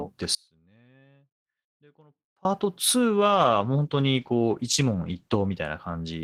そうですパート2はもう本当にこう一問一答みたいな感じ